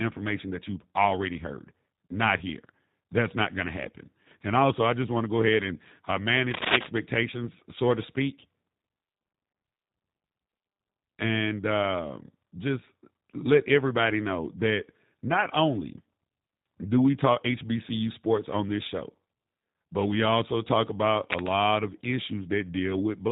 information that you've already heard. Not here. That's not going to happen. And also, I just want to go ahead and uh, manage expectations, so to speak. And uh, just let everybody know that not only do we talk HBCU sports on this show, but we also talk about a lot of issues that deal with